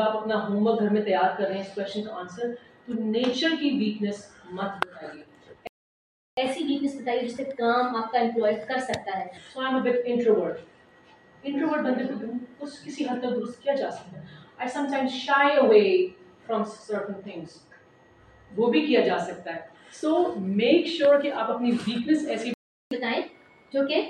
आप अपना होमवर्क घर में तैयार कर रहे हैं इस क्वेश्चन का आंसर तो नेचर की वीकनेस मत बताइए ऐसी वीकनेस बताइए जिससे काम आपका एम्प्लॉय कर सकता है so I am a bit introvert introvert बंदे को उस किसी हद तक दुरुस्त किया जा सकता है I sometimes shy away from certain things वो भी किया जा सकता है सो मेक श्योर कि आप अपनी वीकनेस ऐसी बताएं जो कि